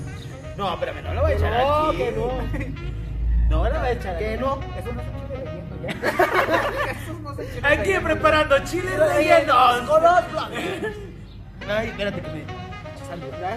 No, espérame, no lo voy a echar. No, aquí. que no. No, lo voy a echar. Que no. Eso no es chile relleno ya. Eso no se Aquí relleno. preparando chile relleno. Con otro. Ay, espérate, que me. Salió.